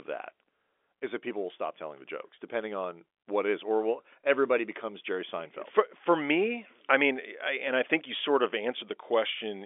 of that is that people will stop telling the jokes, depending on what is, or will everybody becomes Jerry Seinfeld? For, for me, I mean, I, and I think you sort of answered the question